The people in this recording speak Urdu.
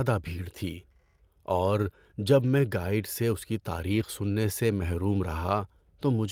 زیادہ بھیڑ تھی، اور جب میں گائیڈ سے اس کی تاریخ سننے سے محروم رہا تو مجھے